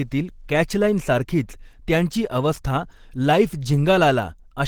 कॅचलाईनसारखीच त्यांची अवस्था लाईफ झिंगालाला